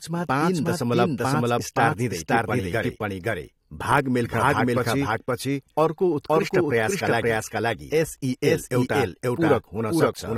पाँचमा तिन दसमलव पाँच स्टार दिँदै टिप्पणी गरे, भाग मिल्खा भागपछि अर्को उत्कृष्ट प्रयासका लागि एस ई एल एउटा पूरक हुन